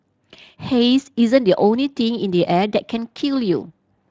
haze isn't the only thing in the air that can kill you